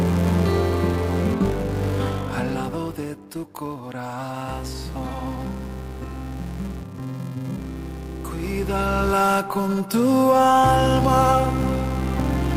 Al lado de tu corazón con tu alma,